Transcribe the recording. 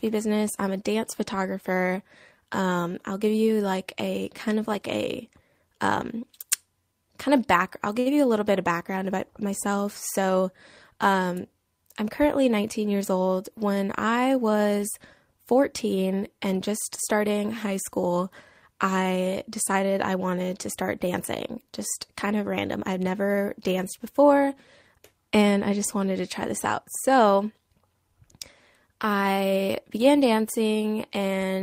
business. I'm a dance photographer. Um, I'll give you like a kind of like a um, kind of back. I'll give you a little bit of background about myself. So um, I'm currently 19 years old. When I was 14 and just starting high school, I decided I wanted to start dancing, just kind of random. I've never danced before and I just wanted to try this out. So I began dancing and